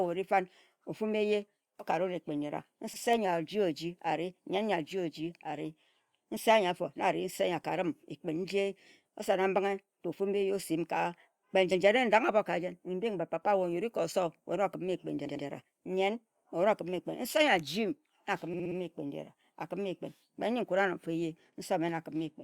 we ori-fan, eh-ye akare-wut ekpin-nji-ra. Nse yor a-ji-a-oji ari, nyen yor a-ji-a-oji ari. Nse-a-yor-a fo na ari nse yor akarem ekpin nji oson-nambingha ta-osi ofu m-bi ehye ka kpe na-danga-bho ka-jen, mbing nse papa yor ari ka oso papa we na okarem ekpin-jira. Nyen, we na oka-m ekpin, nse yor a-ji-m na akarim ekpin-nji-ra. Kpe-n ji nkun-ano-fa ehye, nse yor a-ji-m na akari-m ekpin